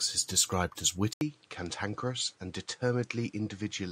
is described as witty, cantankerous, and determinedly individualistic.